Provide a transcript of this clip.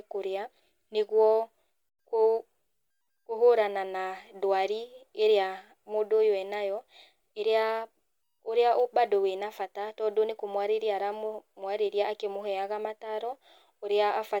ekũrĩa, nĩguo kũ kũhũrana na ndwari ĩrĩa mũndũ ũyũ enayo, rĩrĩa ũrĩa bado wĩna bata tondũ nĩkũmwarĩria aramwarĩria akĩmũheaga mataro, ũrĩa